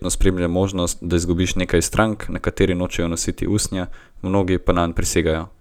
spremlja možnost, da izgubiš nekaj strank, nekateri nočejo nositi usnja, mnogi pa nanj prisegajo.